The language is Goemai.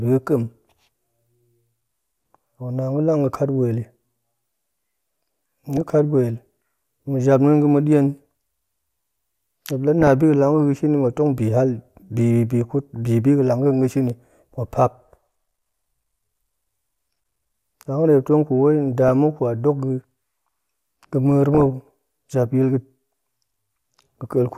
bi ga̱ ƙam to ga̱na ga̱lang ga̱kat weli ga̱ kat wel ma̱ jap nien ga̱ dien ma̱p la na biga̱lang ga̱ tong ga̱ shini ma̱p tong bi hali bi ƙut, bi bi ga̱lang ga̱ ga̱ shini gu pap la ga̱ de ma̱p tong kut nda ma̱p nkwa dok ga̱ mou jap yil ƙal